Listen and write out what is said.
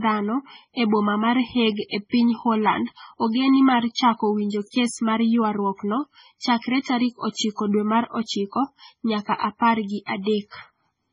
dhano e boma mar Hague e piny Holand ogeni mar chako winjo kes mar ywaruok no chakre tarik ochiko dwe mar ochiko nyaka apar gi adek